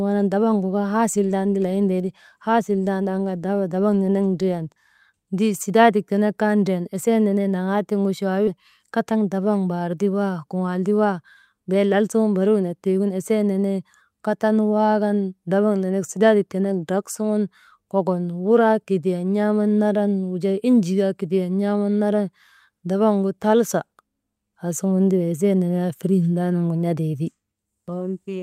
waanan. Dabaŋgu kaa haasil tanti layin tee ti haasil tandan kaa dahaaba dabaŋ nenek ndriyan ti ndi sidaadik tenek kaa driyan, esee nenee laanaa tiŋgu chawaawil ner katan, dabaŋ mbaar ti waa, assal ti waa, bee lal suŋun barik windak tiigin esee nee katan waakan dabaŋ nenek sidaadik tenek drak suŋun kok wuraa kidiyan n̰aaman naran, wujaa enjii kaa kidiyan n̰aaman naran, dabaŋgu talsa aasuŋunti, wey esee nenee feiŋ naanugu n̰ateeti.